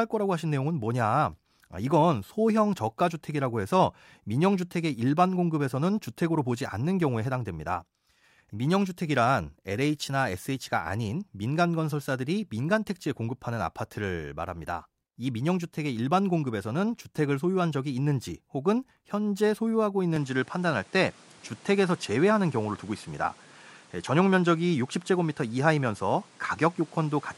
거라고 하신 내용은 뭐냐? 아, 이건 소형 저가주택이라고 해서 민영주택의 일반 공급에서는 주택으로 보지 않는 경우에 해당됩니다. 민영주택이란 LH나 SH가 아닌 민간 건설사들이 민간 택지에 공급하는 아파트를 말합니다. 이 민영주택의 일반 공급에서는 주택을 소유한 적이 있는지 혹은 현재 소유하고 있는지를 판단할 때 주택에서 제외하는 경우를 두고 있습니다. 예, 전용 면적이 60제곱미터 이하이면서 가격 요건도 같이